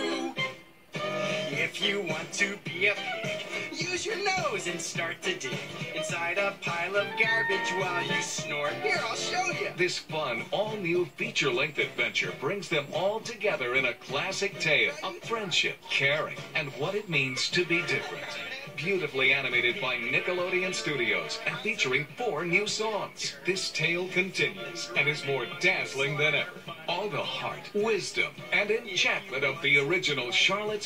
If you want to be a pig, use your nose and start to dig inside a pile of garbage while you snort. Here, I'll show you. This fun, all-new feature-length adventure brings them all together in a classic tale of friendship, caring, and what it means to be different beautifully animated by Nickelodeon Studios and featuring four new songs. This tale continues and is more dazzling than ever. All the heart, wisdom, and enchantment of the original Charlotte's